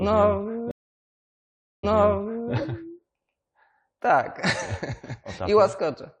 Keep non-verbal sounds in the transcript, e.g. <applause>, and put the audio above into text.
No, <laughs> tak. I łaskocze.